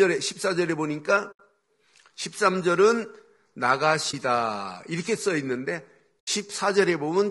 14절에 보니까 13절은 나가시다 이렇게 써 있는데 14절에 보면